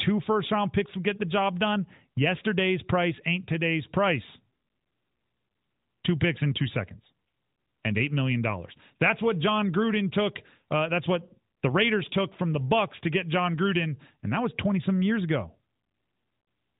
two first round picks would get the job done? Yesterday's price ain't today's price. Two picks in two seconds and eight million dollars. That's what Jon Gruden took. Uh, that's what the Raiders took from the Bucs to get Jon Gruden, and that was twenty some years ago.